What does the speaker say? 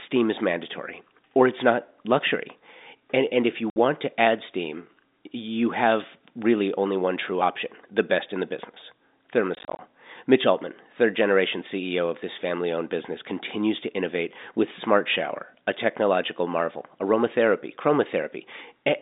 Steam is mandatory, or it's not luxury. And, and if you want to add steam, you have really only one true option the best in the business, ThermaSol. Mitch Altman, third generation CEO of this family owned business, continues to innovate with Smart Shower, a technological marvel, aromatherapy, chromatherapy, and